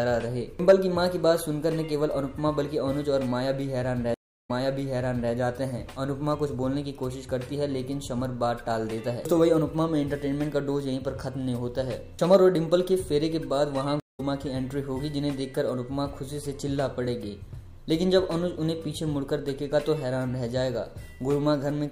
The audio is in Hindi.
तरह रहे डिम्पल की माँ की बात सुनकर न केवल अनुपमा बल्कि अनुज और माया भी हैरान रह जाते हैं अनुपमा कुछ बोलने की कोशिश करती है लेकिन शमर बात टाल देता है तो वही अनुपमा में एंटरटेनमेंट का डोज यहीं पर खत्म नहीं होता है शमर और डिम्पल के फेरे के बाद वहाँ गुरुमा की एंट्री होगी जिन्हें देखकर अनुपमा खुशी से चिल्ला पड़ेगी लेकिन जब अनुज उन्हें पीछे मुड़कर देखेगा तो हैरान रह जाएगा गुरुमा घर में